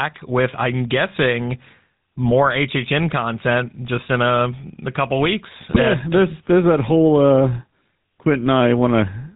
with, I'm guessing, more HHN content just in a, a couple weeks. Yeah, uh, there's there's that whole uh, Quint and I want to